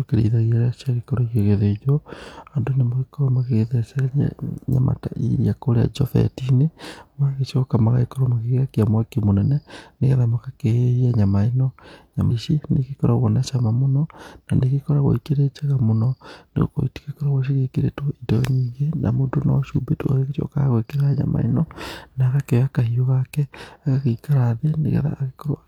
tũkĩrĩithagia rĩrĩa ciagĩkorwo igĩgĩthĩnjwo ,andũ nĩmagikoragwo magĩtheecereria nyama ta iriia kũrĩa njobeti-inĩ, magagĩcoka magagikorwo magĩakia mwaki mũnene ,nĩgetha magakĩhĩhia nyama ĩno. Nyama ici nĩigĩkoragwo na cama mũno ,na nĩigĩkoragwo ikĩrĩ njega mũno nĩgũkorwo itigĩkoragwo cigĩkĩrĩtwo indo nyingĩ na mũndũ no cuumbĩ tu agagĩcoka gwĩkĩra nyama ĩno, na agakĩoya kahiũ gake, agagĩikara thĩ nigetha agĩkorwo